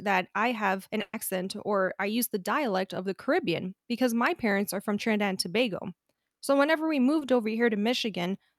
that I have an accent or I use the dialect of the Caribbean because my parents are from Trinidad and Tobago. So, whenever we moved over here to Michigan,